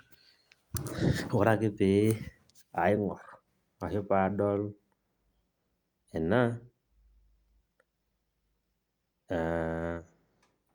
Ore ake pee aingor ashu padol ena aa